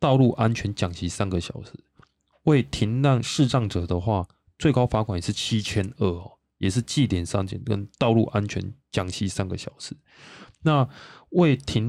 道路安全讲习三个小时；为停让视障者的话，最高罚款也是七千二哦，也是记点三点跟道路安全讲习三个小时。那未停